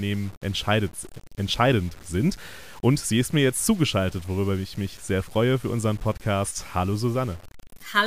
Unternehmen entscheidend sind. Und sie ist mir jetzt zugeschaltet, worüber ich mich sehr freue für unseren Podcast. Hallo Susanne. Hallo